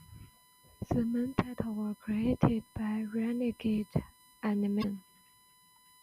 The main title were created by Renegade Animation.